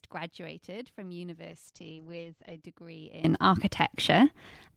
graduated from university with a degree in architecture, and